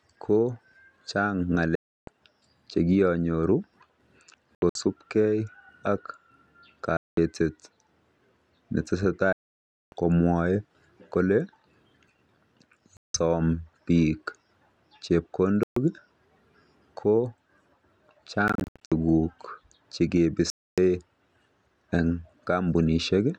ko chang ng'alek che kianyoru kosupgei ak kabetet ne tesetai komwaei kole nesom biik chepkondok ko chang tukuk che ketestoi eng kampunishek